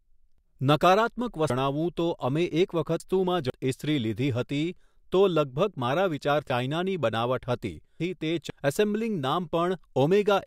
નકારાત્મક વસ્તુમાં જણાવું તો અમે એક વખત ઈસ્ત્રી લીધી હતી તો લગભગ મારા વિચારથી તે ચાઇનાની બનાવટ હતી ઍસૅમ્બલિંગ નામ પણ ઓમેગા